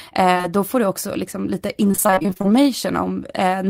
eh, då får du också liksom lite inside information om